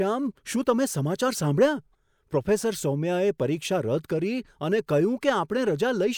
શું તમે સમાચાર સાંભળ્યા? પ્રોફેસર સૌમ્યાએ પરીક્ષા રદ કરી અને કહ્યું કે આપણે રજા લઈ